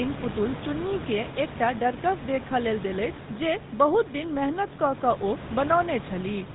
दिन, पुतुल चुन्नीकेँ एकटा डँड़कस देखय लेल देलथि जे बहुत दिन मेहनत कऽ कऽ ओ बनौने छलीह।